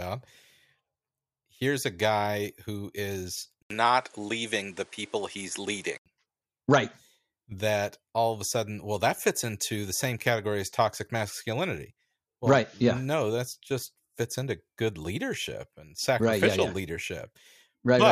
about, here's a guy who is not leaving the people he's leading. Right. That all of a sudden, well, that fits into the same category as toxic masculinity. Well, right. Yeah. No, that's just fits into good leadership and sacrificial right, yeah, yeah. leadership. Right, but